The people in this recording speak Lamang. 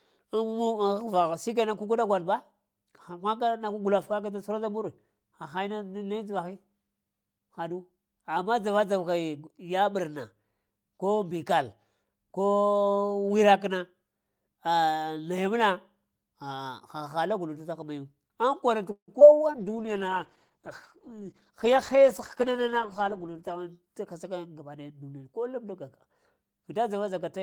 uvaha shikena kuke ɗa gwaɗ ba, amma kana gu kəna guɗuf kək da tsuhurata buree, haha ne aŋ dzəvaghi? Haɗu, amma dzawa-dzaka yaɓər na ko mbikal ko wirakna, ha naya məna la gluta təghaŋ mayu, aŋ kwara tə kowa aŋ duniyana, ah, hiya hesa həkna nana ha la gluta təghŋ tsaka-tsaka gaba daya aŋ duniyu, ko lab daga ka vita dzava-dzaka taya